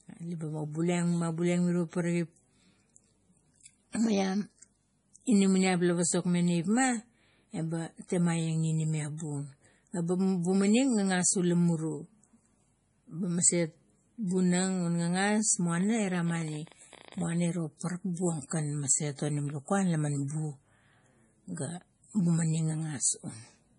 La ba abulaing, mabulaing miro pagaragiop maiam namaneip mila pasokmeng neipma, eba temaieng ninimiap buong. Eba bumaning gagas ula mumuru ba maset bunang un gagas, muani ura mani, muana iro paparak buong kan, onim lakuan, laman bu ga bamaing gagas ba.